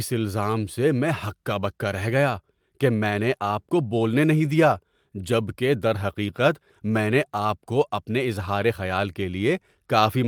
اس الزام سے میں ہکا بکا رہ گیا کہ میں نے آپ کو بولنے نہیں دیا جب کہ درحقیقت میں نے آپ کو اپنے اظہار خیال کے لیے کافی